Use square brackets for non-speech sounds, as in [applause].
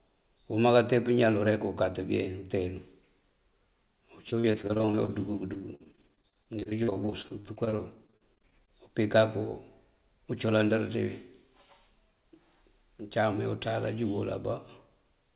uwámá kate pëñalu rek akáti beenuteen uncú uyët kaloŋ ajá uroŋ undung këëndung. Mëëndí këjá ubus untukarël, umpí kak uncolandër ţí [hesitation] uncáam ajá unáal ajúngul obá [hesitation]